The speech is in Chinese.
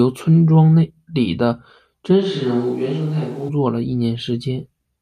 由村庄里的真实人物原生态工作了一年时间。